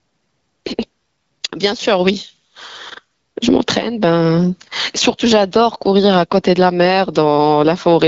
bien sûr, oui. Je m'entraîne, ben surtout j'adore courir à côté de la mer, dans la forêt.